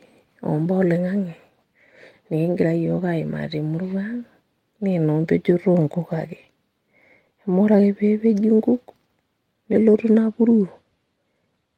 ombaa olong'ng'e nikingira iyiook aimaa naa enoompejoto onkuk ake amu ore pee epeji nkuk nelotu ina puruo